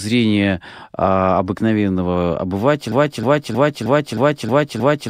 зрения э, обыкновенного обывателя,